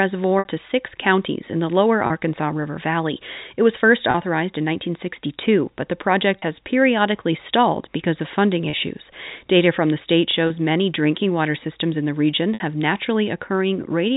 Reservoir to six counties in the lower Arkansas River Valley. It was first authorized in 1962, but the project has periodically stalled because of funding issues. Data from the state shows many drinking water systems in the region have naturally occurring